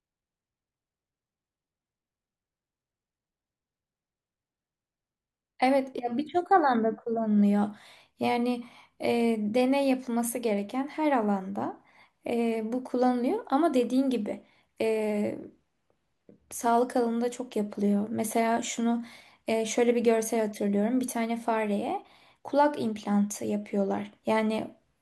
evet ya birçok alanda kullanılıyor. Yani e, deney yapılması gereken her alanda e, bu kullanılıyor. Ama dediğin gibi sağlık alanında çok yapılıyor. Mesela şunu e, şöyle bir görsel hatırlıyorum. Bir tane fareye kulak implantı yapıyorlar. Yani